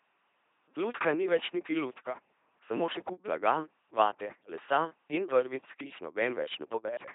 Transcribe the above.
Lutka ni več niti lutka, samo še kup blaga, vate, lesa in vrvic, ki jih noben več ne pobere.